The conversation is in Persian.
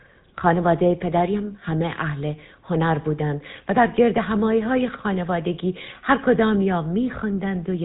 خانواده پدریم همه اهل هنر بودند و در گرد همایی های خانوادگی هر کدام یا می و